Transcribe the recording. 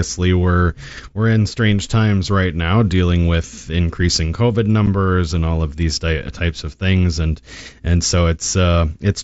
we're we're in strange times right now, dealing with increasing COVID numbers and all of these di- types of things, and and so it's uh, it's